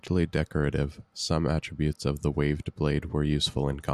largely decorative, some attributes of the waved blade were useful in